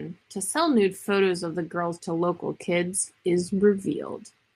to sell nude photos of the girls to local kids, is revealed.